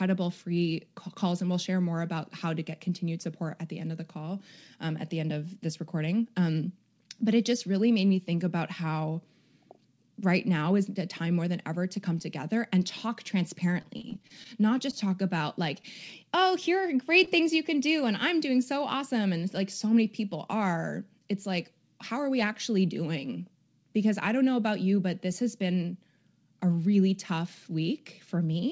incredible free calls and we'll share more about how to get continued support at the end of the call um, at the end of this recording um, but it just really made me think about how right now is the time more than ever to come together and talk transparently, not just talk about like, oh, here are great things you can do, and I'm doing so awesome, and like so many people are. It's like, how are we actually doing? Because I don't know about you, but this has been a really tough week for me.